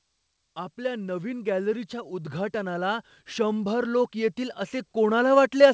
आपल्या नवीन गॅलरीच्या उद्घाटनाला शंभर लोक येतील असे कोणाला वाटले असते?